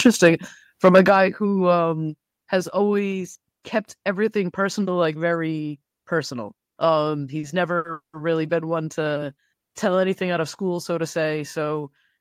interesting from a guy who um, has always kept everything personal, like very personal. Um, he's never really been one to tell anything out of school, so to say. So,